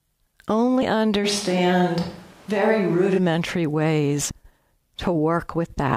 only understand very rudimentary ways to work with